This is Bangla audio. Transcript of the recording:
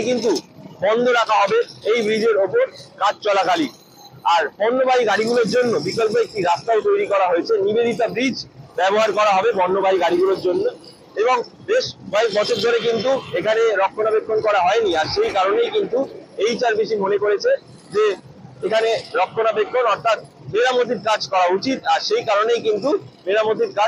কিন্তু বন্ধ রাখা হবে এই ব্রিজের ওপর কাজ চলাকালী আর পণ্যবাহী গাড়িগুলোর জন্য বিকল্প একটি রাস্তাও তৈরি করা হয়েছে নিবেদিতা ব্রিজ ব্যবহার করা হবে পণ্যবাহী গাড়িগুলোর জন্য এবং বেশ কয়েক বছর ধরে কিন্তু এখানে রক্ষণাবেক্ষণ করা হয়নি আর সেই কারণেই কিন্তু বেশি মনে করেছে যে এখানে রক্ষণাবেক্ষণ অর্থাৎ মেরামতির কাজ করা উচিত আর সেই কারণেই কিন্তু মেরামতির কাজ